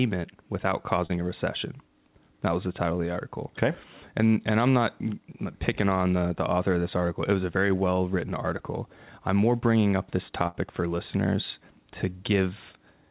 It Without Causing a Recession?" That was the title of the article. Okay. And and I'm not picking on the, the author of this article. It was a very well written article. I'm more bringing up this topic for listeners to give